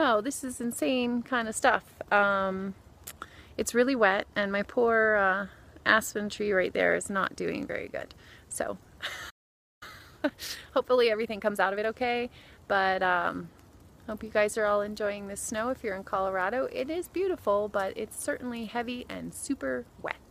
know, this is insane kind of stuff. Um, it's really wet, and my poor... Uh, aspen tree right there is not doing very good. So hopefully everything comes out of it okay. But um, hope you guys are all enjoying the snow. If you're in Colorado, it is beautiful, but it's certainly heavy and super wet.